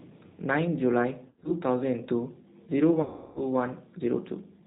nine July two thousand and two Zero one two one Zero two